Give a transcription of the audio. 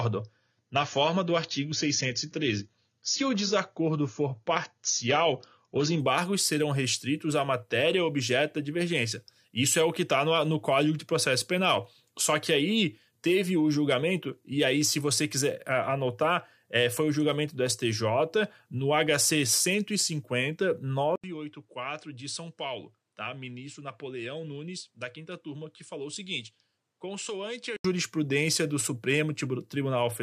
na forma do artigo 613. Se o desacordo for parcial, os embargos serão restritos à matéria objeto da divergência. Isso é o que está no, no Código de Processo Penal. Só que aí teve o julgamento, e aí, se você quiser anotar, é, foi o julgamento do STJ no HC 150-984 de São Paulo, tá? Ministro Napoleão Nunes, da quinta turma, que falou o seguinte: consoante a jurisprudência do Supremo Tribunal